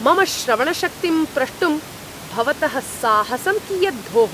मम श्रवणशक्तिं प्रष्टुं भवतः साहसम् कियत् भोः?